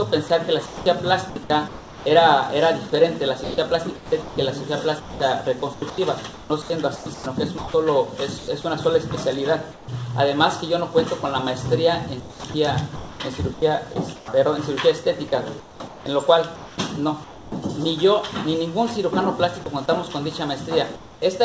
pensar que la cirugía plástica era, era diferente, la cirugía plástica estética y la cirugía plástica reconstructiva, no siendo así, sino que es, un solo, es, una sola especialidad. Además que yo no cuento con la maestría en cirugía, en cirugía, pero en cirugía estética, en lo cual no, ni yo, ni ningún cirujano plástico contamos con dicha maestría. Esta